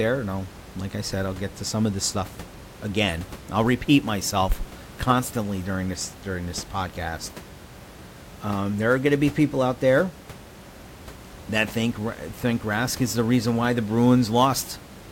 there. And I'll, like I said, I'll get to some of this stuff again. I'll repeat myself constantly during this during this podcast. Um, there are going to be people out there that think think Rask is the reason why the Bruins lost